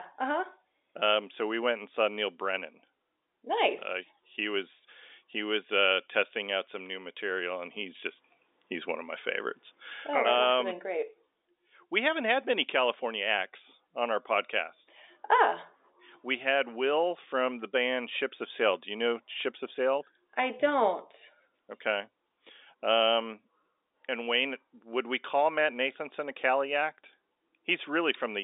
Uh huh. Um, so we went and saw Neal Brennan. Nice. Uh, he was he was uh, testing out some new material, and he's just he's one of my favorites. Oh, um, that's been great. We haven't had many California acts on our podcast. Ah. We had Will from the band Ships of Sail. Do you know Ships of Sail? I don't. Okay. Um, and Wayne, would we call Matt Nathanson a Cali act? He's really from the